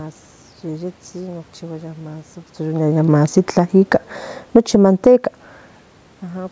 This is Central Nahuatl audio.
más in yeyetsin itla